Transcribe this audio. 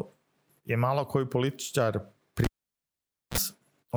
je malo koji političar nas,